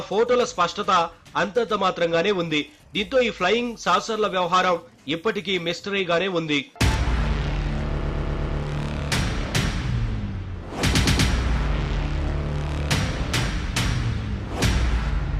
ఫోటోల స్పష్టత అంతంత మాత్రంగానే ఉంది దీంతో ఈ ఫ్లయింగ్ సాసర్ల వ్యవహారం ఇప్పటికీ మిస్టరీగానే ఉంది